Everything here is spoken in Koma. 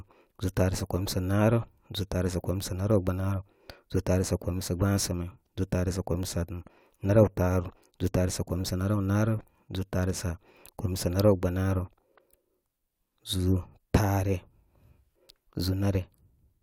ʒùu̍ taar sa kome sa naarək, ʒúú taare sa kome sa nawagban aarə, ʒùù taare sa kome sa gba samau ʒùu̍ taare sa kome sa gba samay ʒùù taare sa kome sa naraw taaru ʒu̍ù tare sa kome sa naraw-naarək ʒùù taare sa naraw gbanaarə, ʒùu̍ taare- ʒùū nare